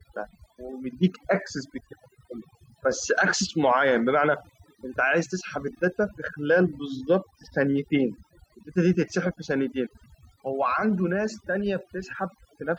بتاعته ومديك أكسس بالكلام ده كله بس أكسس معين بمعنى أنت عايز تسحب الداتا في خلال بالظبط ثانيتين الداتا دي تتسحب في ثانيتين هو عنده ناس تانية بتسحب في نفس